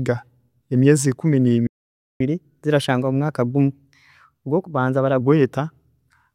emyeezi ikumi neibiri zirashangwa mumwaaka gumwe, ogwokubanza baragweeta